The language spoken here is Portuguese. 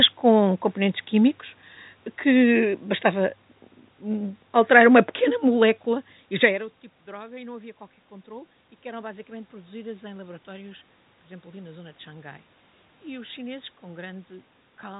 com componentes químicos que bastava alterar uma pequena molécula e já era outro tipo de droga e não havia qualquer controle e que eram basicamente produzidas em laboratórios, por exemplo, ali na zona de Xangai. E os chineses, com grande